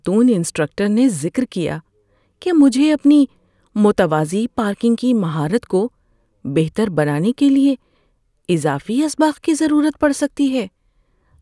خاتون انسٹرکٹر نے ذکر کیا کہ مجھے اپنی متوازی پارکنگ کی مہارت کو بہتر بنانے کے لیے اضافی اسباق کی ضرورت پڑ سکتی ہے